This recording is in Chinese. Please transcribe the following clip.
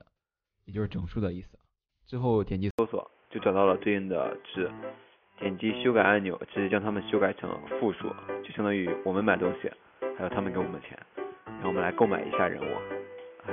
也就是整数的意思。之后点击搜索，就找到了对应的值。点击修改按钮，直接将它们修改成负数，就相当于我们买东西，还有他们给我们钱。然后我们来购买一下人物啊，